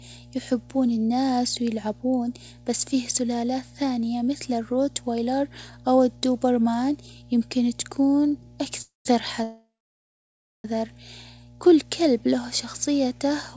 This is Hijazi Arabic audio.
يحبون الناس ويلعبون، بس فيه سلالات ثانية مثل الروت وايلر أو الدوبرمان يمكن تكون أكثر حذر، كل كلب له شخصيته،